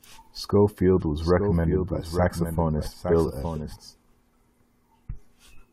Scofield was recommended by saxophonist Bill Evans.